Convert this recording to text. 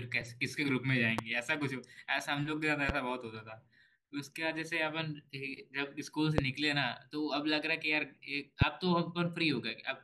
कैसे किसके ग्रुप में जाएंगे ऐसा कुछ हो- ऐसा हम लोग के साथ ऐसा बहुत होता था उसके बाद जैसे अपन ए, जब स्कूल से निकले ना तो अब लग रहा है कि यार एक, अब तो अपन फ्री हो गए अब